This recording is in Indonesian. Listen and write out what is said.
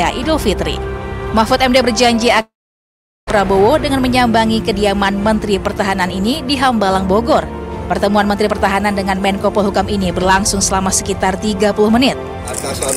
Idul Fitri. Mahfud MD berjanji akan Prabowo dengan menyambangi kediaman Menteri Pertahanan ini di Hambalang, Bogor. Pertemuan Menteri Pertahanan dengan Menko Polhukam ini berlangsung selama sekitar 30 menit. Atasan